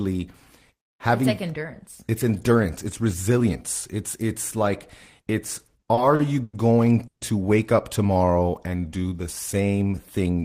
having. It's like endurance. It's endurance. It's resilience. It's it's like it's. Are you going to wake up tomorrow and do the same thing,